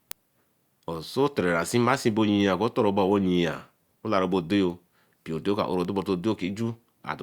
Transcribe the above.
Oso ɔtɛrɛ nsi mmasi bɛ onyia oku ɔtɔɔ ru ɔbãã. wẹ onyia ɔku ɔtɔɔ bɛ odo yo bɔdɔɔ. mpio yɛ kaoro, wɛ oka tui